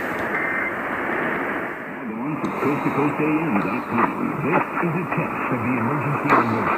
coasttocoastam.com. This is a test of the emergency alert